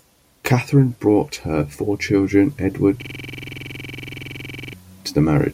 Katherine brought her four children Edward, to the marriage.